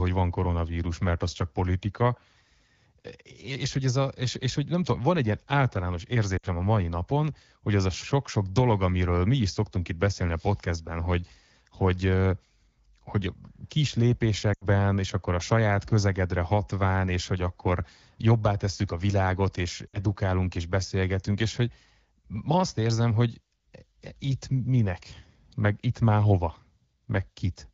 hogy van koronavírus, mert az csak politika, és hogy, ez a, és, és hogy nem tudom, van egy ilyen általános érzésem a mai napon, hogy az a sok-sok dolog, amiről mi is szoktunk itt beszélni a podcastben, hogy, hogy, hogy kis lépésekben, és akkor a saját közegedre hatván, és hogy akkor jobbá tesszük a világot, és edukálunk, és beszélgetünk, és hogy ma azt érzem, hogy itt minek, meg itt már hova, meg kit.